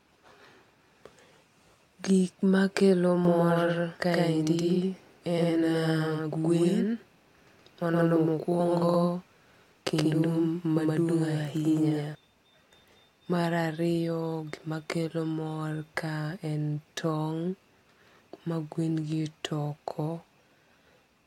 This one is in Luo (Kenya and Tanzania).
Gik makelo mor kaendi en gwen, mano mokuongo' kendo madung' ahinya, marariyo makelo mor ka en tong' magwen gi toko,